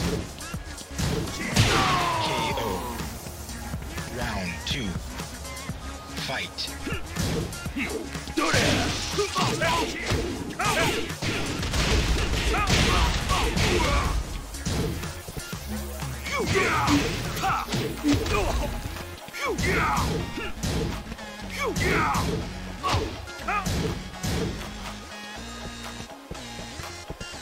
You Yeah!